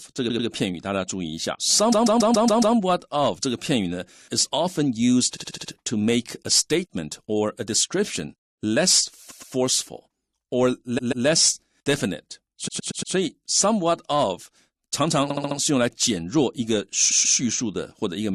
这个片语，大家注意一下，somewhat of 这个片语呢，is often used to make a statement or a description less forceful or less definite。所以，somewhat of 常常是用来减弱一个叙述的或者一个